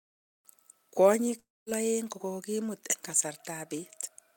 Kwanyik aeg kokokimut en kasartap pet